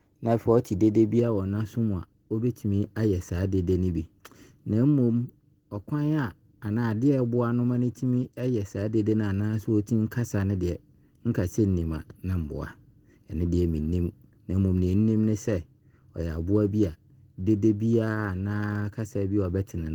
na afei ɔte dede bi wɔ n'aso mu, ɔbɛtumi ayɛ saa dede no bi. Na mmom, ɔkwan a anaa adeɛ a ɛboa no ma no tumi yɛ saa dede anaa ɔtumi ɛkasa no deɛ, nkasɛ nnim a ne mboa. Ɛno deɛ mennim. Na mmom deɛ nnim ne sɛ ɔyɛ aboa bi a dede bi a anaa kasaa bi a ɔbɛte no